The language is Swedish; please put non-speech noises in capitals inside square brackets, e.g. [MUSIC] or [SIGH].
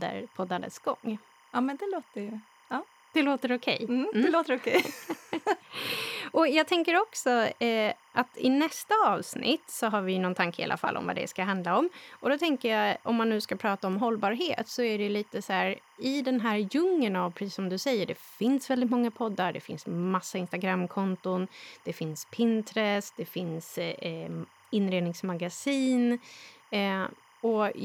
poddandets gång. Ja, men det låter ju... Ja. Det låter okej? Okay. Mm, det mm. låter okej. Okay. [LAUGHS] Och jag tänker också eh, att i nästa avsnitt så har vi någon tanke i alla fall om vad det ska handla om. Och då tänker jag, om man nu ska prata om hållbarhet, så är det lite så här i den här djungeln av, precis som du säger, det finns väldigt många poddar, det finns massa Instagramkonton, det finns Pinterest, det finns eh, eh inredningsmagasin. Eh, och